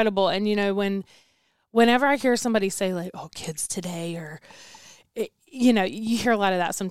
incredible. And you know when whenever I hear somebody say like, "Oh, kids today," or eh, you know, you hear a lot of that